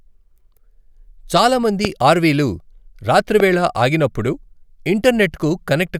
చాలా మంది ఆర్వీలు రాత్రివేళ ఆగిననప్పుడు ఇంటర్నెట్కు కనెక్ట్